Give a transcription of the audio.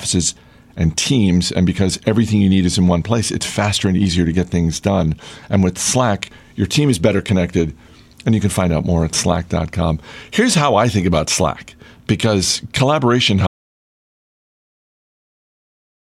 offices, and teams. And because everything you need is in one place, it's faster and easier to get things done. And with Slack, your team is better connected. And you can find out more at slack.com. Here's how I think about Slack because Collaboration Hub,